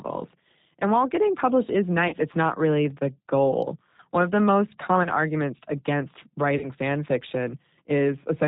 novels. And while getting published is nice, it's not really the goal. One of the most common arguments against writing fanfiction is